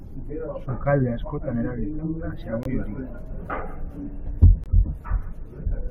Sukalde askotan erabiltzen da xaboi hori.